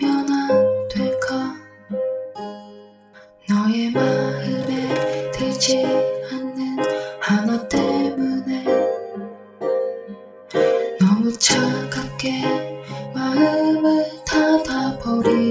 안 될까 너의 마음에 들지 않는 하나 때문에 너무 차갑게 마음